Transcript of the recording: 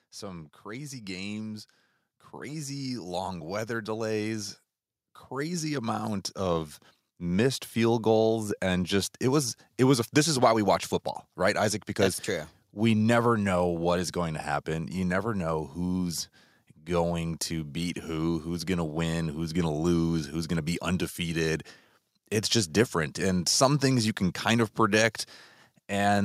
some crazy games, crazy long weather delays, crazy amount of missed field goals and just it was it was a, this is why we watch football, right Isaac because That's true. we never know what is going to happen. You never know who's going to beat who, who's going to win, who's going to lose, who's going to be undefeated it's just different. And some things you can kind of predict. And